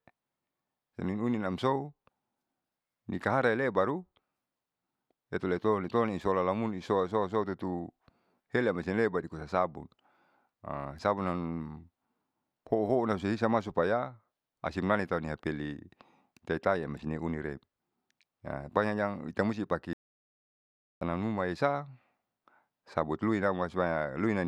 nihuninamsou nikara iyale baru tetuleutoni soalamoni soa soa tutu heli amoi silee baru punya sabun sabunam houhounam siisa masupaya asimanitau niatili tatai amoisinihunire supaya jang itamusti pake sanamnuma esa sabut luin mar supaya luinani